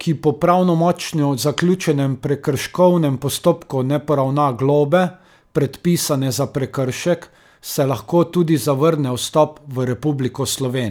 ki po pravnomočno zaključenem prekrškovnem postopku ne poravna globe, predpisane za prekršek, se lahko tudi zavrne vstop v Republiko Slovenijo.